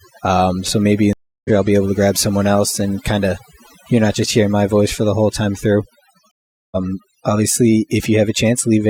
Um, so maybe in I'll be able to grab someone else and kind of, you're not just hearing my voice for the whole time through. Um, obviously, if you have a chance, leave